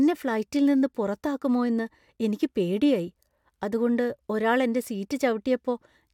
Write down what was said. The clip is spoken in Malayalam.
എന്നെ ഫ്‌ളൈറ്റിൽ നിന്ന് പുറത്താക്കുമോ എന്ന് എനിക്ക് പേടിയായി , അതുകൊണ്ട് ഒരാൾ എന്‍റെ സീറ്റ് ചവിട്ടിയപ്പോ